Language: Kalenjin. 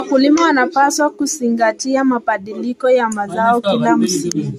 Wakulima wanapaswa kuzingatia mabadiliko ya mazao kila msimu.